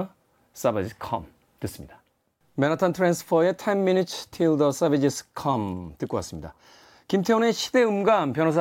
savages come 듣습니다. 맨하탄 트랜스퍼의 10 minutes till the savages come 듣고 왔습니다. 김태훈의 시대음감 변호사